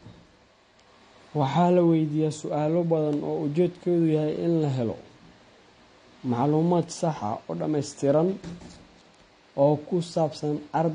waxaa la weydiiyaa su’aalo badan oo ujeedkoodu yahay in la helo macluumaad sax ah oo dhammaystiran oo ku saabsan